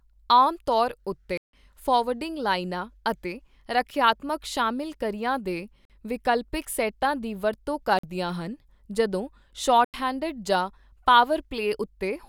ਆਮ ਤੌਰ ਉੱਤੇ ਫਾਰਵਰਡਿੰਗ ਲਾਈਨਾਂ ਅਤੇ ਰੱਖਿਆਤਮਕ ਸ਼ਾਮਿਲ ਕਰੀਆਂ ਦੇ ਵਿਕਲਪਿਕ ਸੈੱਟਾਂ ਦੀ ਵਰਤੋਂ ਕਰਦੀਆਂ ਹਨ, ਜਦੋਂ ਸ਼ਾਰਟਹੈਂਡਡ ਜਾਂ ਪਾਵਰ ਪਲੇਅ ਉੱਤੇ